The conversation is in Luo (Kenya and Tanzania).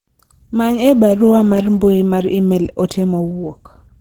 many e barua mar mbui mar email ote mowuok